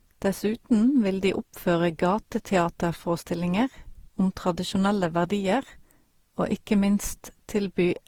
Dessuten vil de oppføre gateteaterforestillinger om tradisjonelle verdier , og ikke minst tilby